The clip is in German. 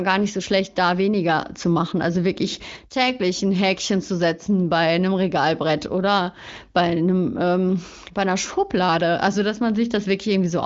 gar nicht so schlecht, da weniger zu machen. Also wirklich täglich ein Häkchen zu setzen bei einem Regalbrett oder bei, einem, ähm, bei einer Schublade. Also, dass man sich das wirklich irgendwie so